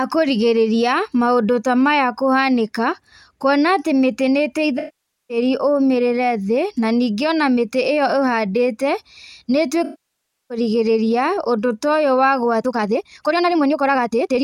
kũrigĩrĩria maũndũ ta maya kũhanĩka kuona atĩ mĩtĩ nĩĩteithathagia tĩri ũũmĩrĩre thĩĩ, na ningĩ ona mĩtĩ ĩyo uhandĩte, nĩĩtwĩkaga kũrigĩrĩria ũndũ to ũyũ wa gwatũka thĩĩ, kũrĩa ona rĩmwe niũkoraga atĩ, tĩĩri